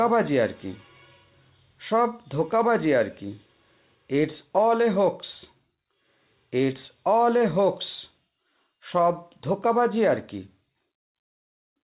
ধোকাবাজি আর কি সব ধোকাবাজি আর কি it's all a hoax it's all a hoax সব ধোকাবাজি আর কি